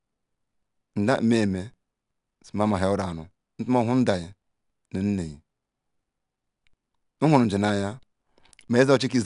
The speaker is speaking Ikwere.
nda mme yeme so ma ma hia oronu mohun ndal nu nne hunji na yin ma izin ochi ke izen